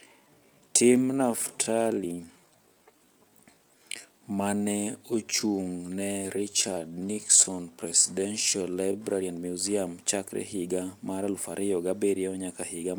Tim Naftali, ma ne ochung' ne Richard Nixon Presidential Library and Museum chakre higa mar 2007 nyaka higa